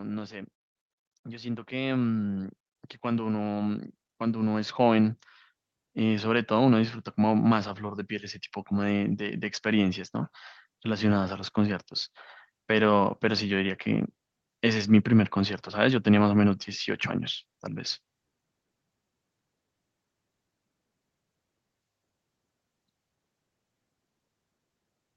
no sé, yo siento que, mm, que cuando uno, cuando uno es joven, eh, sobre todo uno disfruta como más a flor de piel ese tipo como de, de- de experiencias, ¿no? Relacionadas a los conciertos. Pero, pero sí, yo diría que ese es mi primer concierto, ¿sabes? Yo tenía más o menos dieciocho años, tal vez.